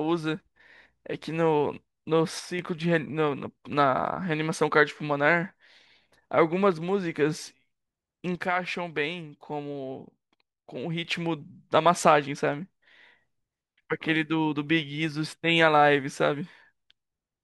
usa, é que no, no ciclo de re- no- no- na reanimação cardiopulmonar, algumas músicas encaixam bem como com o ritmo da massagem, sabe? Tipo Aquele do, do Big Isus tem a live, sabe?